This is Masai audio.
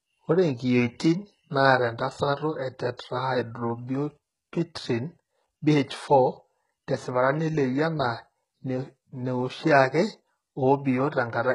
Ore inkiyioitin naata entasato etetrahydrobiopterin (BH4) tesipata nelioyu anaa ineoshiake obiot tenkata